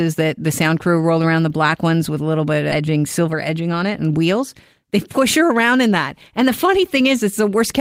that the sound crew roll around the black ones with a little bit of edging silver edging on it and wheels. They push her around in that. And the funny thing is, it's the worst